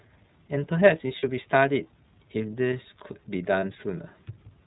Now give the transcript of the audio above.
but perhaps IT should be studied if this could be done sooner